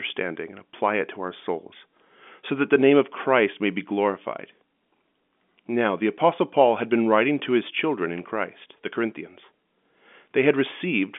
understanding and apply it to our souls, so that the name of Christ may be glorified. Now, the Apostle Paul had been writing to his children in Christ, the Corinthians. They had received